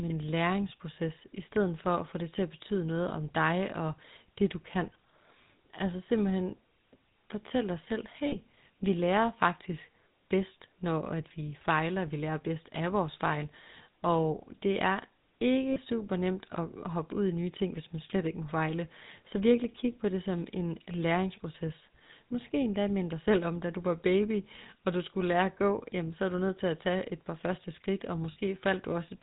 en læringsproces, i stedet for at få det til at betyde noget om dig og det du kan. Altså simpelthen fortæl dig selv, hey, vi lærer faktisk bedst, når at vi fejler. Vi lærer bedst af vores fejl. Og det er ikke super nemt at hoppe ud i nye ting, hvis man slet ikke må fejle. Så virkelig kig på det som en læringsproces. Måske endda mindre dig selv om, da du var baby, og du skulle lære at gå, jamen, så er du nødt til at tage et par første skridt, og måske faldt du også et